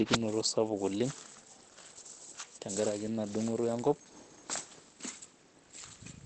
egolikinoto sapuk oleng, tenkaraki ina dung'oto enkop,